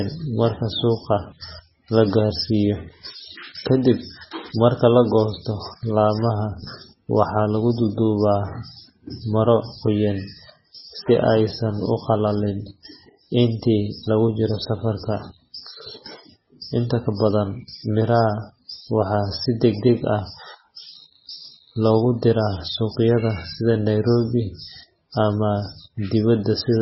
marka suuqa la gaarsiyo, kadib marka lagosto lamaha waxaa lugu duuduba maro qoyan si aysan u qalalin intii lugu jiro safarka, inta kabadan miraha waxaa si degdeg ah logu dira suqyada sida Nairobi ama dibada sida